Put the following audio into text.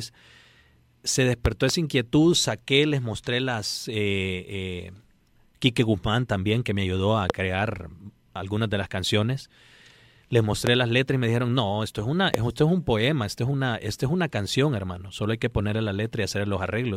Se despertó esa inquietud, saqué, les mostré las... Eh, eh, Quique Guzmán también, que me ayudó a crear algunas de las canciones. Les mostré las letras y me dijeron, no, esto es, una, esto es un poema, esto es, una, esto es una canción, hermano. Solo hay que ponerle la letra y hacer los arreglos.